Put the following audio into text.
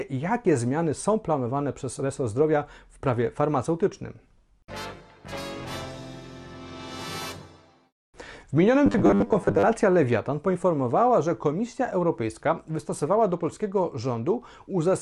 jakie zmiany są planowane przez resort zdrowia w prawie farmaceutycznym. W minionym tygodniu Konfederacja Lewiatan poinformowała, że Komisja Europejska wystosowała do polskiego rządu